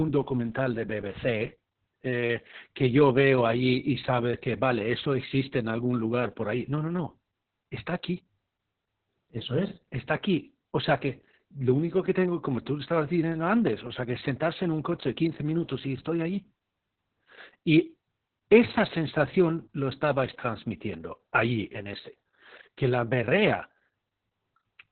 un documental de BBC eh, que yo veo ahí y sabe que, vale, eso existe en algún lugar por ahí. No, no, no, está aquí. Eso es. Está aquí. O sea que lo único que tengo, como tú estabas diciendo antes, o sea que sentarse en un coche 15 minutos y estoy allí. Y esa sensación lo estabais transmitiendo allí en ese, que la berrea